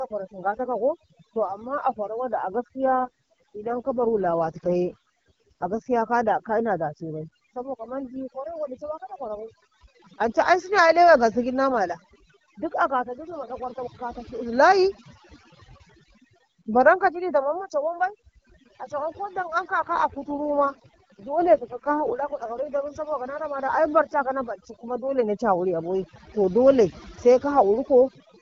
ɗakwarau tingatakau ko to amma a kwara waɗi ka jire kabaru lawatikaye akata jire ka jire ka ina dace bai domacin kuwa kwarai waɗi cawaka ɗakwarabai ancai aisune lewai giɗ gansu na mala giɗ a katau jira ma ɗakwarta kata ndaru, baranka jiri ma mumu ma cawan bai. A cawan ko baranka kau a ragai ma ina kanadi mandi na ɗofa da barancakau na bacci kuma ci eyi kanadi a boyi sai ci eye kanadi kum sai ki"yu kanadi